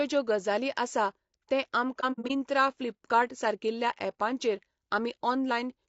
ज्यो गजाली आसा ते आमकां मिंत्रा फ्लिपकार्ट सारकिल्या एपांचेर आमी ऑनलायन